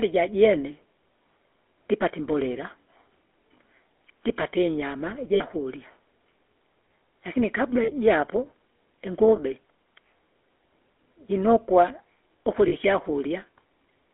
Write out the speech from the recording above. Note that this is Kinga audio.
jajene ndipate imbolele, ndipate inyama ijakurya, lakini kabla jaapo ingube, jinokwa ukurya ikyakurya ikyakurya,